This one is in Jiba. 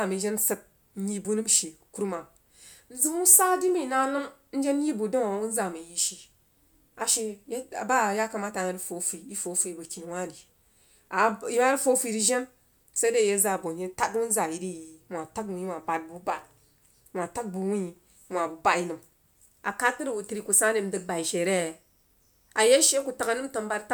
ma jensid n yi bu nəm shee kurumam n zimu sa dəi məi na məmnəe yi bu daun awunba məi yi she. Ashe ba a yakamaka iro fu afui i fuafui bo kini wah riama i ma rəg fu afni rəg jen sai dei iye za abonyiri tad wunzaa yi ri yi wah tag nəi wah bad bu badi wah tagbu wuin wah bəg kai nəm. A kad dəri wutəriku sane n dəg bai shere? Ayi ashi aku tag re tanulbari